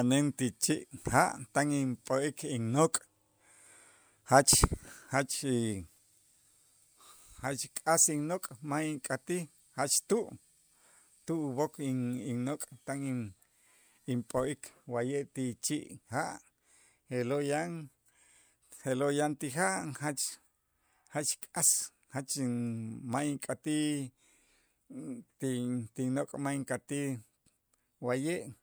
yanen ti chi' ja' tan inp'o'ik innok' jach jach y jach k'as innok' ma' ink'atij jach tu', tu' ub'ok innok' tan in- inp'o'ik wa'ye' ti chi' ja' je'lo' yan je'lo' yan ti ja' jach jach k'as jach ma' ink'atij tin- tinnok' ma' ink'atij wa'ye',